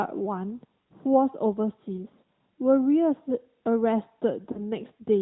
one who was overseas were the next day